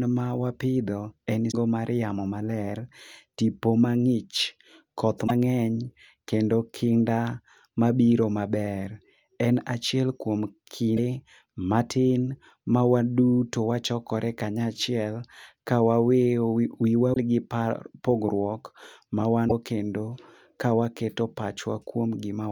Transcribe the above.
mawapidho en singo mar yamo maler, tipo mang'ich, koth mang'eny kendo kinda mabiro maber. En achiel kwom kinde matin mawaduto wachokore kanyachiel kawaweyo wiwa gi pa pogruok mawan go kendo kawaketo pachwa kwom gima